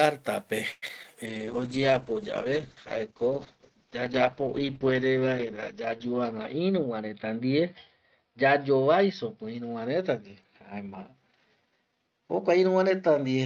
kartape oyeapo yave jaeko yayapo ipuere vaera yayuvanga iru vareta ndie, yayovaisoko iruva reta ndie jaema jokua iruva reta ndie